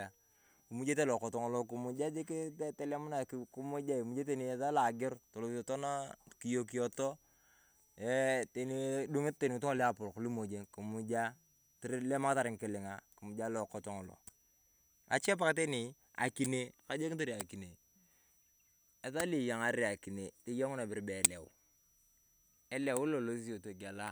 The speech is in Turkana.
Imujete lookot ng’olo kimujaa jikii tolemunae kimujae esaa lo ageor tolosiotoo noo kiyekiyetoo eeh teni adong’etee ng'iling'a kimujaa lookot ng'olo. Ache pakaa teni, akinee toyeng’unae ibere bee eleu, eleu lonilosi yong togiela